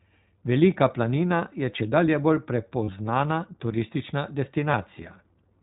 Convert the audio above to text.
Velika planina je čedalje bolj prepoznana turistična destinacija.